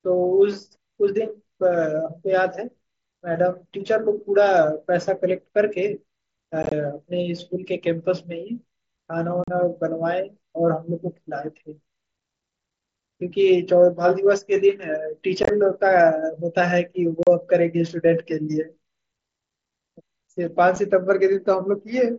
तो उस उस दिन अ, हमको याद है मैडम टीचर लोग पूरा पैसा कलेक्ट करके अ, अपने स्कूल के कैंपस में ही खाना वाना बनवाए और हम लोग को खिलाए थे क्योंकि चौ बाल दिवस के दिन अ, टीचर लोग का होता है कि वो अब करेंगे स्टूडेंट के लिए पांच सितंबर के दिन तो हम लोग किए